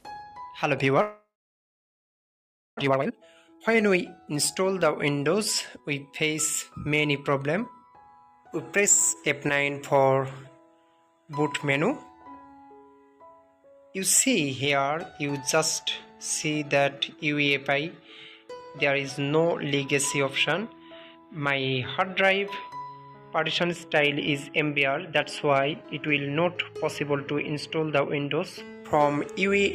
Hello viewers, you are well. When we install the Windows, we face many problem. We press F9 for boot menu. You see here, you just see that UEFI, there is no legacy option. My hard drive partition style is MBR, that's why it will not possible to install the Windows from